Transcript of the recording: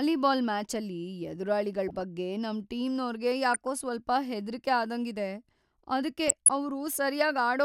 volleyball ಮ್ಯಾಚಲ್ಲಿ ಎದುರಾಳಿಗಳ್ ಬಗ್ಗೆ ನಮ್ ಟೀಮ್ನೋರ್ಗೆ ಯಾಕೋ ಸ್ವಲ್ಪ ಹೆದ್ರಿಕೆ ಆದಂಗಿದೆ, ಅದ್ಕೆ ಅವ್ರು ಸರ್ಯಾಗ್‌